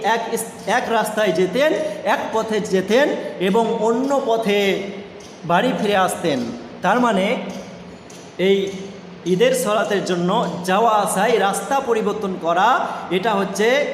এক এক রাস্তায় যেতেন এক পথে যেতেন এবং অন্য পথে বাড়ি ফিরে আসতেন তার মানে এই ঈদের সলাতের জন্য যাওয়া আসায় রাস্তা পরিবর্তন করা এটা হচ্ছে